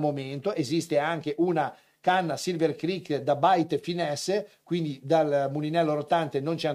momento, esiste anche una canna Silver Creek da Baite Finesse, quindi dal mulinello rotante non c'è